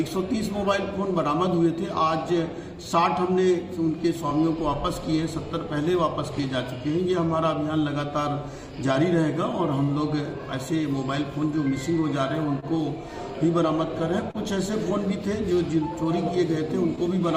130 mobile phone बरामद हुए थे आज 60 हमने उनके स्वामियों को वापस किए 70 पहले वापस किए जा चुके हैं ये हमारा अभियान लगातार जारी रहेगा और हम लोग ऐसे मोबाइल फ़ोन जो मिसिंग हो जा रहे हैं उनको भी बरामद कर रहे हैं कुछ ऐसे फ़ोन भी थे जो जिन चोरी किए गए थे उनको भी